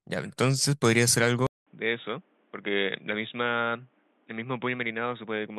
Ya, entonces podría hacer algo de eso, porque la misma, el mismo pollo marinado se puede como